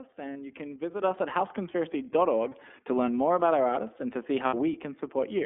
and you can visit us at houseconspiracy.org to learn more about our artists and to see how we can support you.